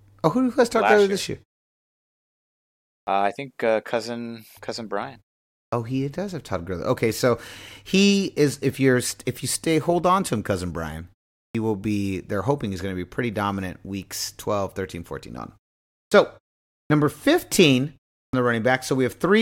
Oh, who has Todd Last Gurley year. this year? Uh, I think uh, cousin cousin Brian. Oh, he does have Todd Gurley. Okay, so he is. If you're if you stay, hold on to him, cousin Brian. He will be. They're hoping he's going to be pretty dominant weeks 12, 13, 14 on. So number fifteen on the running back. So we have three